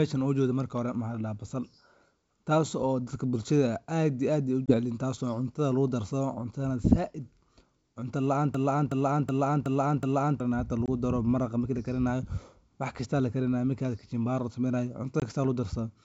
mesha oga jedo marka hore waxa ladaha basal, taso bulshada ay aad iyo aad u jecelyihin. Basasha waa mid ka mid ah khudaarta aadka loo isticmaalo oo muhiim u ah cunnooyinka maalinlaha ah. waxana lagu darsaddha cunto